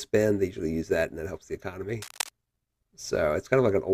spend, they usually use that and that helps the economy. So it's kind of like an old